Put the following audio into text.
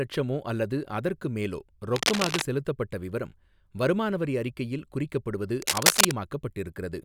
இலட்சமோ அல்லது அதற்கு மேலோ ரொக்கமாக செலுத்தப்பட்ட விவரம் வருமானவரி அறிக்கையில் குறிக்கப்படுவது அவசியமாக்கப்பட்டிருக்கிறது.